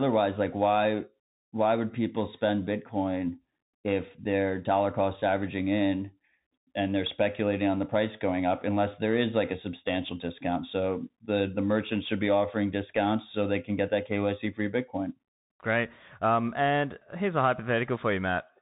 otherwise, like why why would people spend Bitcoin if they're dollar cost averaging in and they're speculating on the price going up unless there is like a substantial discount. So the the merchant should be offering discounts so they can get that KYC free Bitcoin. Great. Um, and here's a hypothetical for you, Matt.